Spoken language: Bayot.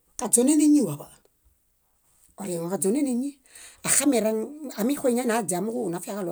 Kaźonen éñiwaḃa, oriŋoġaźonen éñi. Axamireŋ amixuiñainiaźia amooġo úlu úlu nafiaġaɭo